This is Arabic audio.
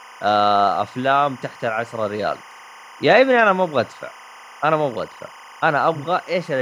آه افلام تحت العشرة ريال يا ابني انا ما ابغى ادفع انا ما ابغى ادفع انا ابغى ايش